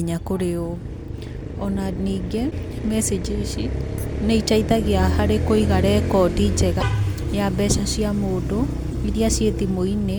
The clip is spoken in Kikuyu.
nginya kũrĩ ũũ. Ona ningĩ message nĩiteithagia harĩ kũiga rekodi njega ya mbeca cia mũndũ iria ciĩ thimũ-inĩ